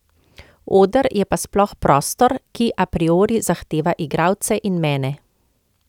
Oder je pa sploh prostor, ki a priori zahteva igralce in mene.